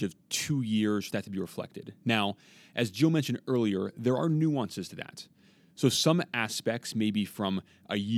of two years for that to be reflected. Now, as Jill mentioned earlier, there are nuances to that. So some aspects may be from a year